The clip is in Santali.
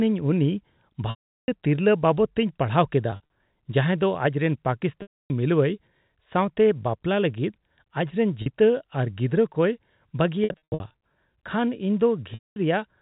ᱤᱧ ᱩᱱᱤ ᱛᱤᱨᱞᱟᱹ ᱵᱟᱵᱚᱫ ᱛᱤᱧ ᱯᱟᱲᱦᱟᱣ ᱠᱮᱫᱟ ᱡᱟᱦᱟᱸᱭ ᱫᱚ ᱟᱡᱨᱮᱱ ᱯᱟᱠᱤᱥᱛᱟᱱᱤ ᱢᱤᱞᱩᱣᱟᱹᱭ ᱥᱟᱣᱛᱮ ᱵᱟᱯᱞᱟᱜ ᱞᱟᱹᱜᱤᱫ ᱟᱡᱨᱮᱱ ᱡᱤᱛᱟᱹ ᱟᱨ ᱜᱤᱫᱽᱨᱟᱹ ᱠᱚᱭ ᱵᱟᱹᱜᱤᱭᱟᱫ ᱠᱚᱣᱟ ᱠᱷᱟᱱ ᱤᱧᱫᱚ ᱨᱮᱭᱟᱜ